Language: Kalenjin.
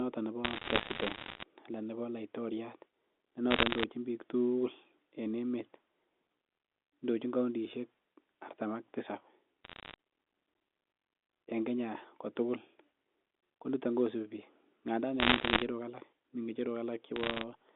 noton nebo president anan nebo laitoriat nenoton indochin bik tugul en emeet. Indochin kaontisiek artam ak tisab. En Kenya kotugul. Konito. Kosubi bik ngadaan miten ng'echerok alak , miten ng'echerok alak